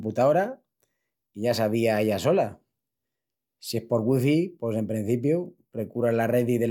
computaora i ya s'avía ella sola. Si es por wifi pos, en prencipiu, precuras la redi dela